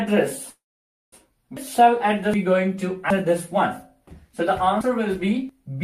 address, which cell address we going to enter this one? So the answer will be